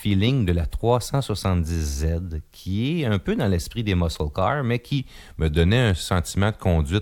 feeling de la 370Z, qui est un peu dans l'esprit des muscle cars, mais qui me donnait un sentiment de conduite